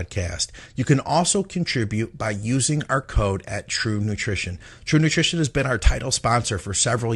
podcast. You can also contribute by using our code at True Nutrition. True Nutrition has been our title sponsor for several